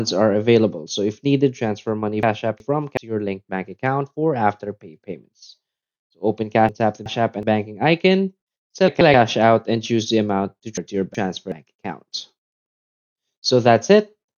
are available, so if needed, transfer money from Cash App to your linked bank account for Afterpay payments. So open Cash App and tap the banking icon, select Cash Out, and choose the amount to transfer to your bank account. So that's it.